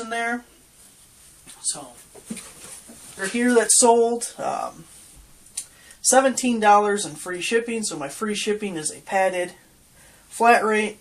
in there. So, here that's sold. Um, $17 in free shipping, so my free shipping is a padded flat rate.